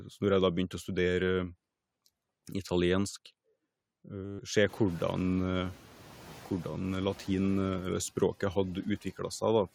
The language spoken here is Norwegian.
så når jeg da begynte å studere italiensk, se hvordan hvordan latin eller språket hadde utvikla seg, da,